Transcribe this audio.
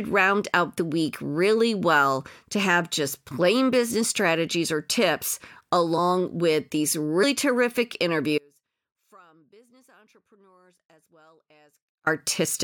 round out the week really well to have just plain business strategies or tips along with these really terrific interviews artistic